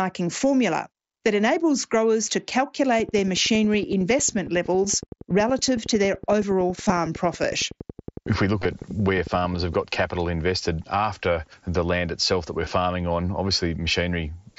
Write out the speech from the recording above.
formula that enables growers to calculate their machinery investment levels relative to their overall farm profit if we look at where farmers have got capital invested after the land itself that we're farming on, obviously machinery